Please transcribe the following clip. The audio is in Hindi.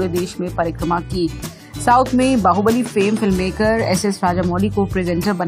देश में परिक्रमा की साउथ में Baahubali fame film maker S S Rajamouli को प्रेजेंटर